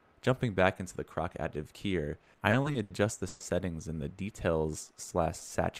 Jumping back into the Crok Active Keyer, I only adjust the settings in the details slash saturation